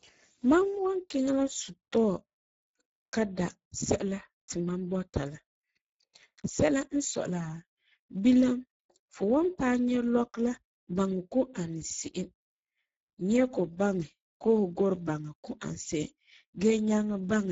Mam wan kiŋɛ la store ka da sɛla ti mam bɔta la sɛla n sɔi la, bilam fu san paɛ nyɛ lɔkɔ la baŋɛ Ku n ani se'em nyɛ kɔ baŋɛ koo fu gurɛ baŋɛ ku n ani se'em gee nyaŋɛ baŋɛ